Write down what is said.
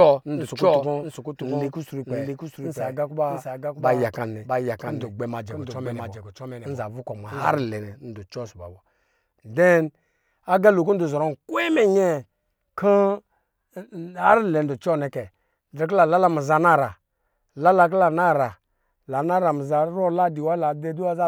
Ndu cwɔ ɔsɔ kutun kɔ nli kusrupcpɛ ɔsɔ aga ba yakan nɛ kɔ ndɔ gbɛ ma jɛ kucɔ mɛ nɛ bɔ nza vukɔ muna harlɛ. Dɛn aga lo kɔ mɛ du zɔrɔ nkɛvɛ mɛ nyɛ kɔ harlɛ ndu cwɔ nɛ kɛ, drɛ kɔ la nala muza nara ruwɔ ladi wa la dzi aduwa za